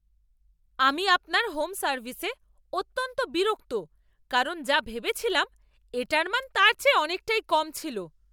আমি আপনার হোম সার্ভিসে অত্যন্ত বিরক্ত কারণ যা ভেবেছিলাম এটার মান তার চেয়ে অনেকটাই কম ছিল।